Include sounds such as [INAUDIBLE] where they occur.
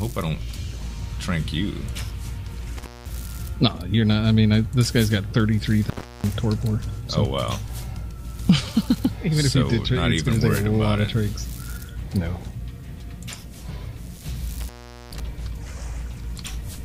hope I don't trank you. No, you're not. I mean, I, this guy's got 33,000 torpor. So. Oh, wow. [LAUGHS] even if so did trick, not even worried a lot of tricks. No.